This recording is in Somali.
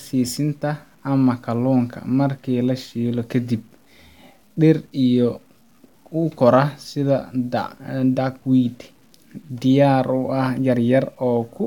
sisinta ama kalluunka kale markii la shiido kadib Dhir biyo ku kora sida duckweed dhir yaryar oo ku